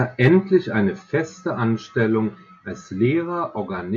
endlich eine feste Anstellung als Lehrer, Organist